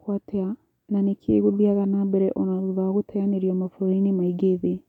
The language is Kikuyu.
atia na nĩkĩ gũthiaga nambere ona thutha wa gũteyanĩrio mabũrũrini maingĩ thĩ?